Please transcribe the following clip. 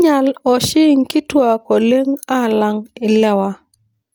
keinyal oshii nkitwak oleng alang lewa.